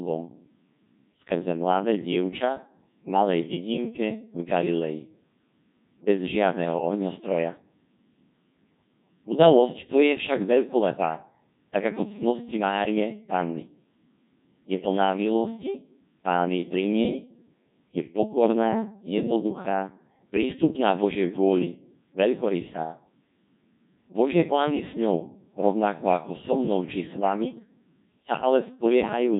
Skrze mladé dievča v malej dedinke v Galilei. Bez žiadneho ohňostroja. Udalosť to je však veľkolepá, tak ako cnosti Márie Panny. Je plná milosti, pán je pri nej je pokorná, jednoduchá, prístupná Božej vôli, veľkorysá. Božie plány s ňou, rovnako ako so mnou či s vami, sa ale spoliehajú